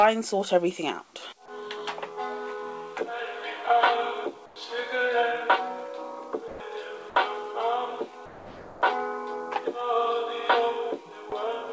and sort everything out.